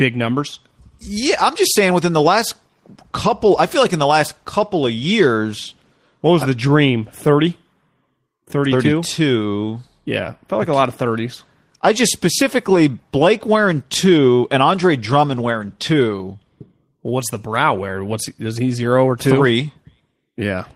big numbers. Yeah, I'm just saying within the last couple, I feel like in the last couple of years. What was I, the dream? 30? 32? 32. Yeah, felt like a lot of 30s. I just specifically Blake wearing two and Andre Drummond wearing two. Well, what's the brow wear? What's is he zero or two? Three. Yeah,